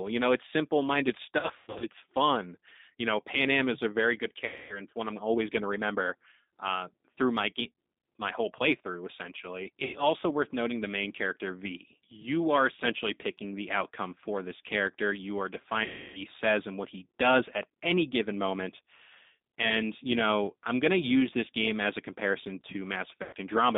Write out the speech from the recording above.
you know it's simple minded stuff but it's fun you know Panam is a very good character and it's one i'm always going to remember uh, through my game my whole playthrough, essentially. It's also worth noting the main character, V. You are essentially picking the outcome for this character. You are defining says and what he does at any given moment. And, you know, I'm going to use this game as a comparison to Mass Effect Andromeda